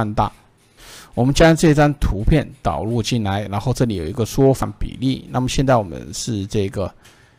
大。我们将这张图片导入进来，然后这里有一个缩放比例。那么现在我们是这个，